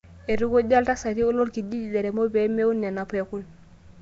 Eitukuja ltasati lolkijiji lairemok pee meun nena pekun